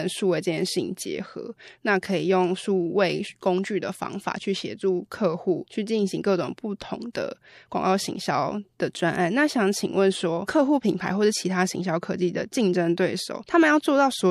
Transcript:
数位这件事情结合，那可以用数位工具的方法去协助客户去进行各种不同的广告行销的专案。那想请问说，客户品牌或者其他行销科技的竞争对手，他们要做到所